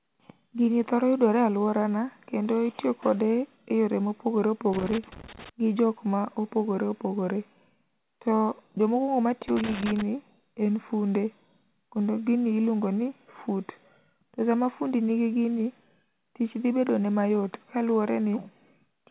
Gini thoro yudore e alworana kendo itiyo kode e yore mopogore opogore ji jok mopogore opogore. To jomo kwongo ma tiyo gi gini en funde kendo gini iluongo ni fut. To sama fundi nigi gini, tich dhi bedone mayot kaluwore ni nitie